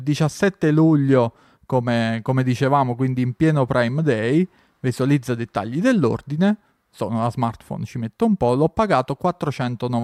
17 luglio, come, come dicevamo, quindi in pieno Prime Day. Visualizza dettagli dell'ordine sono da smartphone, ci metto un po', l'ho pagato 499